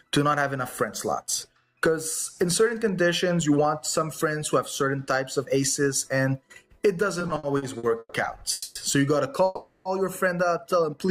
to not have enough friend slots. Because in certain conditions, you want some friends who have certain types of aces, and it doesn't always work out. So you got to call your friend up, tell him, please